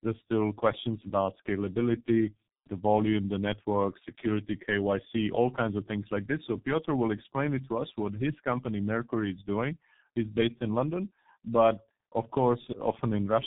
there's still questions about scalability, the volume, the network, security, KYC, all kinds of things like this. So Piotr will explain it to us what his company Mercury is doing. He's based in London, but of course, often in Russia